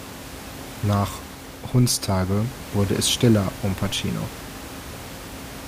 Nach "Hundstage" wurde es stiller um Pacino.